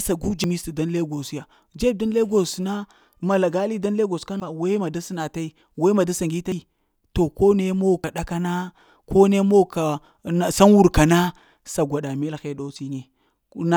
sa gu ɗzeɗ me sa daŋ legos ŋa, dzeɗ dan legos na ma lagai daŋ legos kana ba, we ma da sna ta yi, we ma da səe ni ta yi, to kə ne mog ka ɗaka na, ko ne mog ka na san wurka na, sa gwaɗa melhe ɗota yin ŋe, na